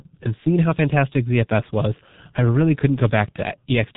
and seeing how fantastic ZFS was, I really couldn't go back to